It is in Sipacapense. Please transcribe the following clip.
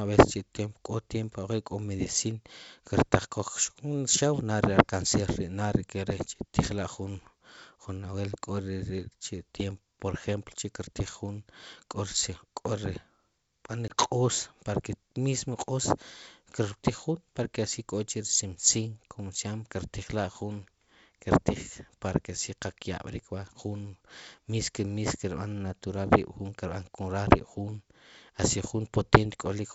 a veces chi' tiempo, kó tiempo ajwi' k'o medicina, nada ri alcaceres, nada keri' ttiijla jun, jun k'o ri ri' che tiempo por ejempo kir tiij jun, k'o si k'o rb'anik q'oos para que mismo q'oos kir tij jun para que así k'o che' si simsim como se llama kirtiijla' jun, kirtiij para asi qakyab'rik va jun mismo, mimo keb'an natual rib' jun kerb'a cuarar rib jun asi jun potente k'olik